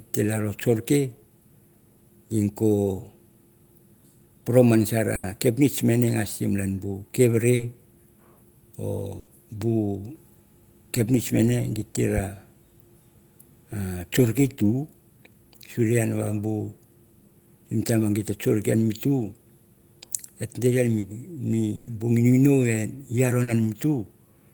gita ve laro kuoke oniko poro bu kapnitch mave masan bu kav rei or bu kapnitch mane dive kgoke itu, surei mi time git te ve kuoke mi tu et dere bo ngengo di yaron mi tu